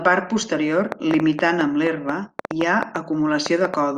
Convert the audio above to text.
part posterior, limitant amb l'herba, hi ha acumulació de